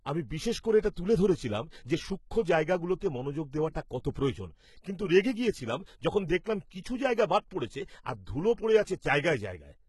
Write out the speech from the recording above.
আমি বিশেষ করে এটা তুলে ধরেছিলাম যে সূক্ষ্ম জায়গাগুলোতে মনোযোগ দেওয়াটা কত প্রয়োজন, কিন্তু রেগে গিয়েছিলাম যখন দেখলাম কিছু জায়গা বাদ পড়েছে আর ধুলো পড়ে আছে জায়গায় জায়গায়!